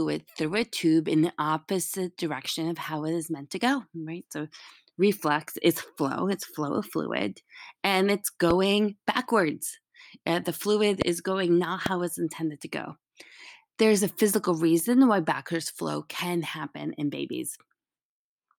through a tube in the opposite direction of how it is meant to go, right? So reflux is flow, it's flow of fluid, and it's going backwards. Uh, the fluid is going not how it's intended to go. There's a physical reason why Backer's flow can happen in babies.